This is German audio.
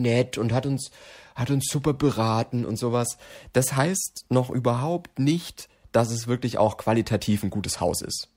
nett und hat uns, hat uns super beraten und sowas. Das heißt noch überhaupt nicht, dass es wirklich auch qualitativ ein gutes Haus ist.